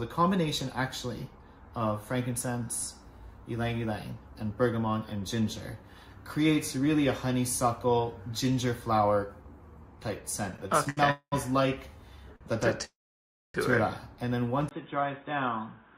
the combination actually of frankincense, ylang ylang, and bergamot and ginger creates really a honeysuckle ginger flower type scent that okay. smells like the datura. And then once it dries down, you get the